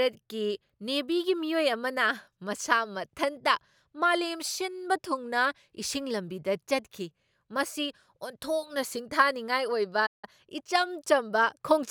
ꯚꯥꯔꯠꯀꯤ ꯅꯦꯚꯤꯒꯤ ꯃꯤꯑꯣꯏ ꯑꯃꯅ ꯃꯁꯥ ꯃꯊꯟꯇ ꯃꯥꯂꯦꯝ ꯁꯤꯟꯕ ꯊꯨꯡꯅ ꯏꯁꯤꯡ ꯂꯝꯕꯤꯗ ꯆꯠꯈꯤ꯫ ꯃꯁꯤ ꯑꯣꯟꯊꯣꯛꯅ ꯁꯤꯡꯊꯥꯅꯤꯡꯉꯥꯏ ꯑꯣꯏꯕ ꯏꯆꯝ ꯆꯝꯕ ꯈꯣꯡꯆꯠ